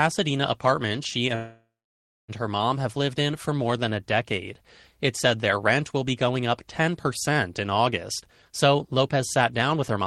Pasadena apartment she and her mom have lived in for more than a decade. It said their rent will be going up 10% in August. So Lopez sat down with her